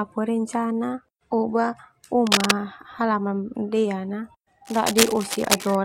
hapu rencana ubah uma halaman dean na dadi osi ado